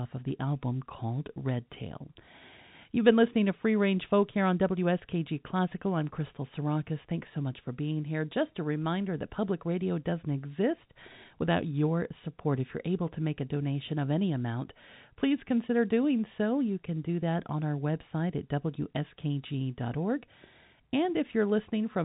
off of the album called Red Tail. You've been listening to Free Range Folk here on WSKG Classical. I'm Crystal Sarakas. Thanks so much for being here. Just a reminder that public radio doesn't exist without your support. If you're able to make a donation of any amount, please consider doing so. You can do that on our website at wskg.org. And if you're listening from